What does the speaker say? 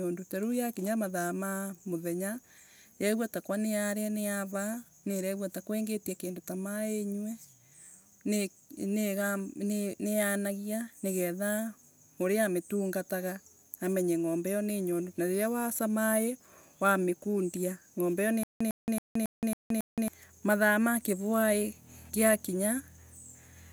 tariu ta kinya mathaa ma muthenya yegua takwa naira niyavaa niiregua takwa ingilia kindu ta maii inywe nianagia nigetha uria amitungataga amenye ng’mbe iyo ni nyondu. Riria woca maii wamikundia ng’ombe iyo Mathaa ma kivwaii ria kinya,